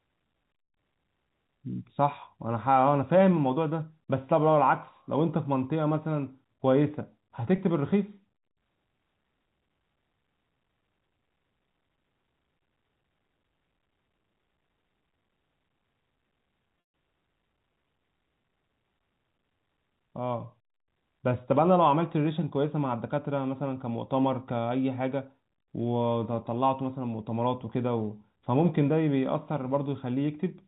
صح انا ح- آه، انا فاهم الموضوع ده بس طب لو العكس لو انت في منطقه مثلا كويسه هتكتب الرخيص اه بس طب انا لو عملت ريليشن كويسه مع الدكاتره مثلا كمؤتمر كاي حاجه وطلعته مثلا مؤتمرات وكده و... فممكن ده بيأثر برضو يخليه يكتب